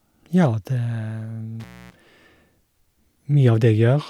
Ja, det er mye av det jeg gjør.